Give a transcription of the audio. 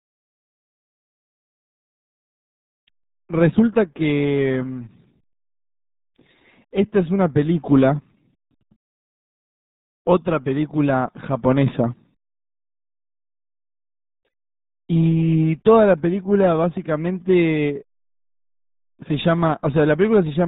Resulta que mm, esta es una película, otra película japonesa, y toda la película básicamente se llama, o sea, la película se